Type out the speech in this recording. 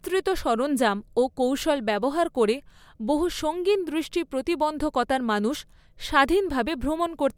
বিস্তৃত সরঞ্জাম ও কৌশল ব্যবহার করে বহু সঙ্গিন দৃষ্টি প্রতিবন্ধকতার মানুষ স্বাধীনভাবে ভ্রমণ করতে